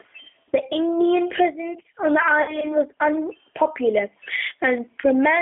The Indian presence on the island was unpopular, and Premadasa